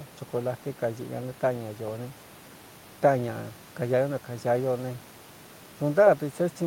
choko la té kañiꞌɨ ña n tá ñañoó ne tá ña kañaió né kañaio ne duntáa dɨ sétsi